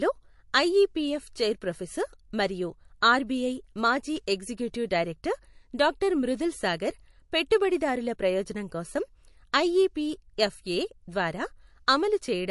లో IEPF chair professor మరియు RBI మాజీ executive director doctor Mridul Sagar, పెట్టుబడిదారుల ప్రయోజనం కోసం ఐఈపీఎఫ్ఏ ద్వారా అమలు